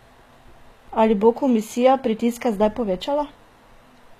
Ali bo komisija pritiske zdaj povečala?